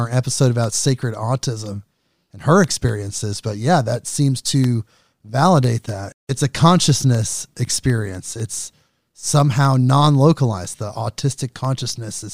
our episode about sacred autism and her experiences, but yeah, that seems to validate that. It's a consciousness experience. It's somehow non-localized. The autistic consciousness is